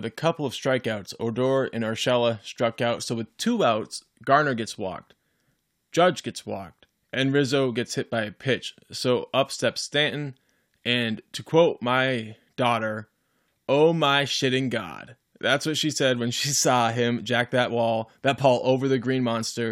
a couple of strikeouts. Odor and Urshela struck out. So, with two outs, Gardner gets walked, Judge gets walked, and Rizzo gets hit by a pitch. So, up steps Stanton. And to quote my daughter, oh my shitting God. That's what she said when she saw him jack that wall, that ball over the green monster,